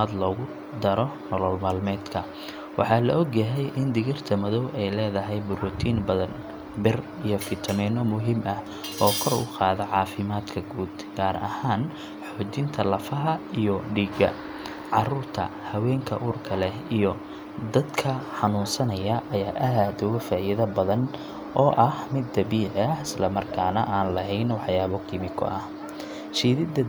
loogu daro nolol maalmeedka. Waxaa la ogyahay in digirta madow ay leedahay borotiin badan, bir iyo fiitamiino muhiim ah oo kor u qaada caafimaadka guud, gaar ahaan xoojinta lafaha iyo dhiigga. Carruurta, haweenka uurka leh iyo dadka xanuunsanaya ayaa aad uga faa’iida budadan oo ah mid dabiici ah isla markaana aan lahayn waxyaabo kiimiko ah. Shiididda